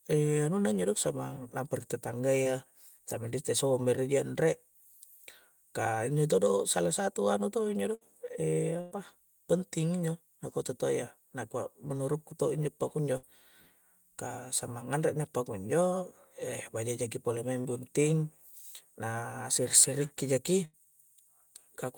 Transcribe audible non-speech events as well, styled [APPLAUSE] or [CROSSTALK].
[HESITATION] anuna injo do samang lampa ri tetanggayya samang di itte sombere ji anre ka inni todo' salah satu anu to injo do [HESITATION] apa penting injo nakua totoayya nakua menurukku to injo pakunjo ka samang anre na pakunjo [HESITATION] bajia jaki pole maing bunting na siri-siri ki jaki ka